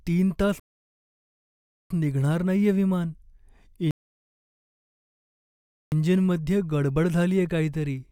तीन तास निघणार नाहीये विमान. इंजिनमध्ये गडबड झालीये काहीतरी.